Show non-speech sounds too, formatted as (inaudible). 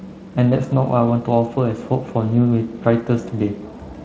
and that's no what I want to offer as hope for new (unintelligible) today